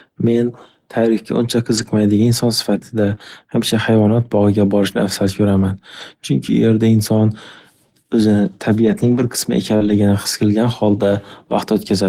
"Men tarixga uncha qiziqmaydigan inson sifatida hamisha hayvonot bog'iga borishni afsal ko'raman, chunki u yerda inson o'zini tabiatning bir qismi ekanligini his qilgan holda vaqt o'tkazadi